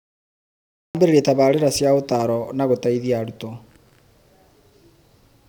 kũambĩrĩria tabarĩĩra cia ũtaaro na gũteithia arutwo